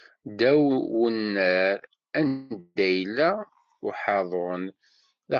Ddaw n unnar, anda yella uḥaḍun, d